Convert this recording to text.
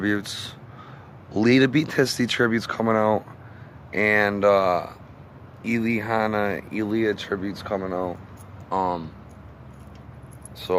tributes, Lita Battisti tributes coming out, and uh, Eli Hana Elia tributes coming out. Um, so